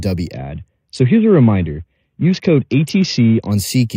Dubby ad. So here's a reminder use code ATC on SeatGeek